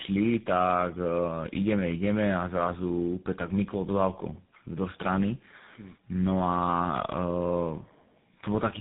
šli, tak uh, ideme, ideme a zrazu úplne tak myklo dodávkou do strany. No a uh, to bol taký